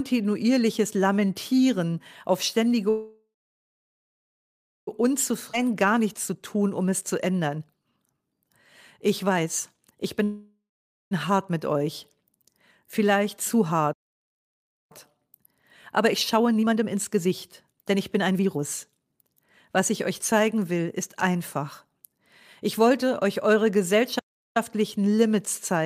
kontinuierliches Lamentieren auf ständige Unzufriedenheit rein gar nichts zu tun, um es zu ändern. Ich weiß, ich bin hart mit euch. Vielleicht zu hart. Aber ich schaue niemandem ins Gesicht, denn ich bin ein Virus. Was ich euch zeigen will, ist einfach. Ich wollte euch eure gesellschaftlichen Limits zeigen,